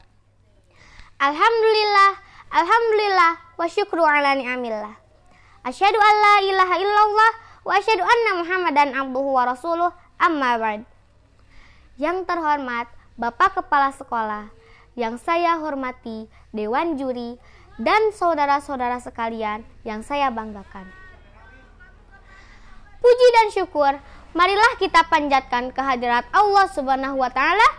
Alhamdulillah, alhamdulillah wa syukru ala ni'amillah. Asyadu an la ilaha illallah wa asyadu anna Muhammadan abduhu wa rasuluh amma ba'd. Yang terhormat Bapak Kepala Sekolah, yang saya hormati Dewan Juri, dan saudara-saudara sekalian yang saya banggakan. Puji dan syukur, marilah kita panjatkan kehadirat Allah Subhanahu wa taala